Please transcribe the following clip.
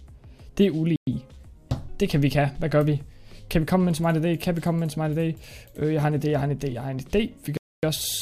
Det er ulige. Det kan vi ikke have. Hvad gør vi? Kan vi komme med en smart idé? Kan vi komme med en smart idé? Øh, jeg har en idé, jeg har en idé, jeg har en idé. Vi gør sådan